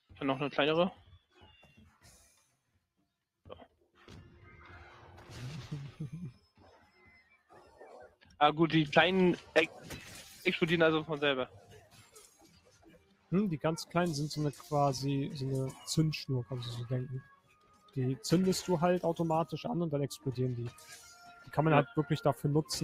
Dann noch eine kleinere. So. ah gut, die kleinen e explodieren also von selber. Hm, die ganz kleinen sind so eine quasi so eine Zündschnur, kannst du so denken. Die zündest du halt automatisch an und dann explodieren die. Die kann man ja. halt wirklich dafür nutzen,